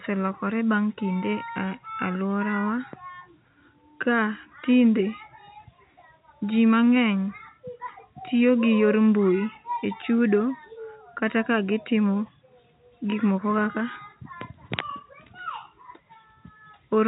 oselokore bang' kinde e alwora wa. Ka tinde ji mang'eny tiyo gi yor mbui e chudo kata ka gitimo gik moko kaka oro